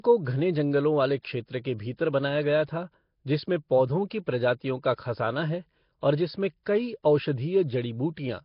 को घने जंगलों वाले क्षेत्र के भीतर बनाया गया था जिसमें पौधों की प्रजातियों का खज़ाना है और जिसमें कई औषधीय जड़ी बूटियाँ